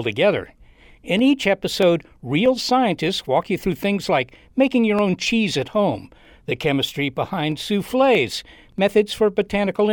together. In each episode, real scientists walk you through things like making your own cheese at home, the chemistry behind souffles, methods for botanical